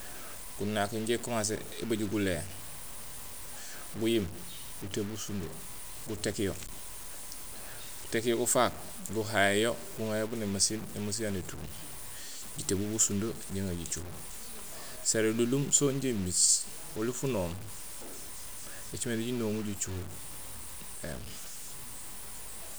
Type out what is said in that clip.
Gunaak yo ja ékumasé ébéjuul gulé, guyiim gutébuul bu sundo, guték yo, guték yo gufaak, guhaayén yo guŋayo bunémasiin émasiin yayu nétuuŋ, jétébuul bu sundo jiŋa jicohoo. Sara élunlum so injé imiit, oli funoom écimé di jinomul jicohoo éém